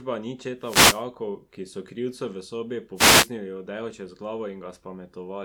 ni četa vojakov, ki so krivcu v sobi poveznili odejo čez glavo in ga spametovali.